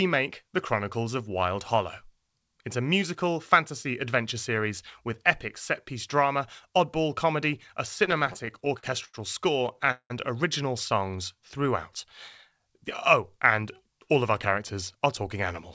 make The Chronicles of Wild Hollow. It's a musical fantasy adventure series with epic set piece drama, oddball comedy, a cinematic orchestral score, and original songs throughout. Oh, and all of our characters are talking animals.